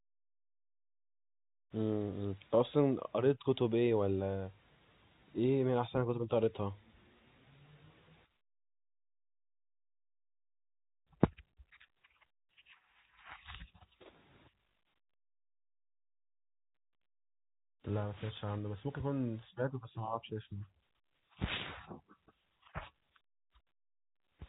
امم أمم. انت اصلا قريت كتب ايه ولا ايه من احسن الكتب انت قريتها؟ لا ما سمعتش عنه بس ممكن اكون سمعته بس ما اعرفش اسمه